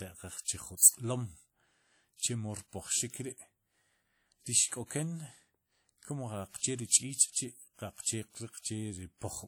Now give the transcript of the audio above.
ya'qaaj chu jun tz'lom chemo rpoj xik ri' ri xk'oken qaqche ri ch'ich'chi'qaqche qriq che ri pojb'al